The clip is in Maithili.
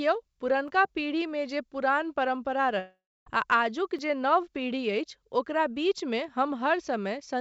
पुरनका पीढ़ीेमे जे पुरान परम्परा आ आजुक जे नव पीढ़ी अछि ओकरा बीचमे हम हर समय